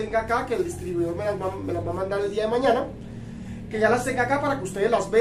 tenga acá, que el distribuidor me las va, a mandar el día de mañana, que ya las tenga acá para que ustedes las